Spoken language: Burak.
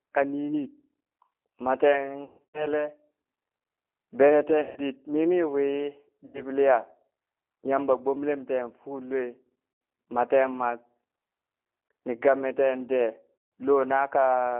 ka ninit maten kele beneten dit mi mi wi jibliya? Yamba gbomlem ten fu lwe maten mat ni gabmi ten ɗe lo naka